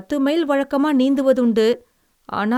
பத்து மைல் வழக்கமா நீந்துவதுண்டு. ஆனால்